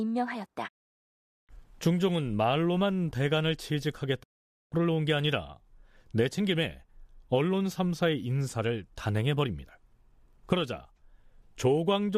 임명하였다. 중종은 말로만 대간을 취직하겠다고 엄포를 놓은 게 아니라 내친김에 언론 3사의 인사를 단행해버립니다. 그러자 조광조도